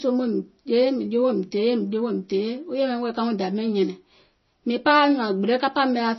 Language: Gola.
ȧŋ gbile kapȧ mɛ̀ aŋ